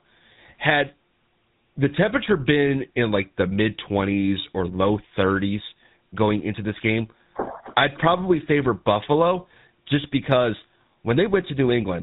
had the temperature been in like the mid 20s or low 30s going into this game, I'd probably favor Buffalo just because when they went to New England